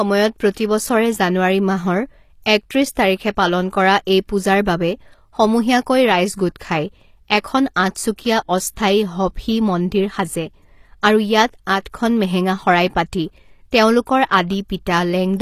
সময়ত প্ৰতিবছৰে জানুৱাৰী মাহৰ একত্ৰিছ তাৰিখে পালন কৰা এই পূজাৰ বাবে সমূহীয়াকৈ ৰাইজ গোট খাই এখন আঠচুকীয়া অস্থায়ী হ ফী মন্দিৰ সাজে আৰু ইয়াত আঠখন মেহেঙা শৰাই পাতি তেওঁলোকৰ আদি পিতা লেংডন